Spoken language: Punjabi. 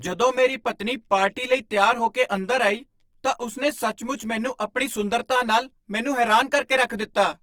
ਜਦੋਂ ਮੇਰੀ ਪਤਨੀ ਪਾਰਟੀ ਲਈ ਤਿਆਰ ਹੋ ਕੇ ਅੰਦਰ ਆਈ, ਤਾਂ ਉਸ ਨੇ ਸੱਚਮੁੱਚ ਮੈਨੂੰ ਆਪਣੀ ਸੁੰਦਰਤਾ ਨਾਲ ਮੈਨੂੰ ਹੈਰਾਨ ਕਰਕੇ ਰੱਖ ਦਿੱਤਾ।